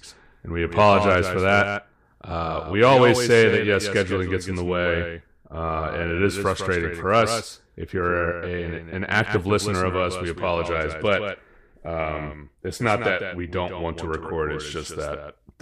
and we apologize for that. Uh, we always say that, yes, scheduling gets in the way, uh, and it is frustrating for us. If you're a, an, an, active listener of us, we apologize, but um, it's not that we don't want to record, it's just that